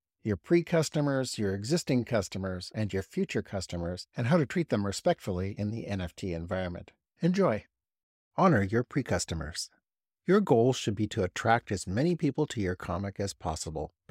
your pre customers, your existing customers, and your future customers, and how to treat them respectfully in the NFT environment. Enjoy! Honor your pre customers. Your goal should be to attract as many people to your comic as possible,